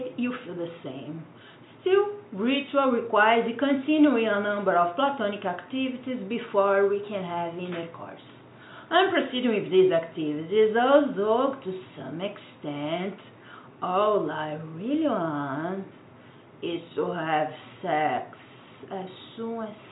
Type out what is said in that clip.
you feel the same. Still, ritual requires continuing a number of platonic activities before we can have intercourse. I'm proceeding with these activities, although to some extent, all I really want is to have sex as soon as